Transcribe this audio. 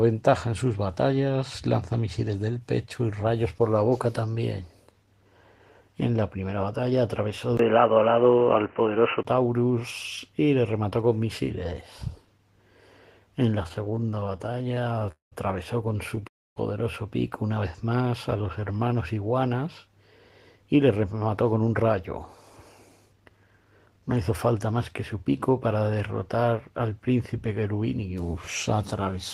ventaja en sus batallas, lanza misiles del pecho y rayos por la boca también. En la primera batalla atravesó de lado a lado al poderoso Taurus y le remató con misiles. En la segunda batalla atravesó con su poderoso pico una vez más a los hermanos iguanas y le remató con un rayo. No hizo falta más que su pico para derrotar al príncipe Geruinius. Atravesó